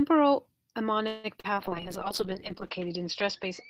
temporoammonic pathway has also been implicated in stress-based